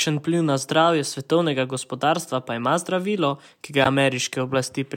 vpliv na zdravje svetovnega gospodarstva pa ima zdravilo, ki ga ameriške oblasti